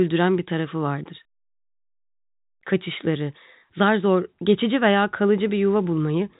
güldüren bir tarafı vardır. Kaçışları, zar zor geçici veya kalıcı bir yuva bulmayı,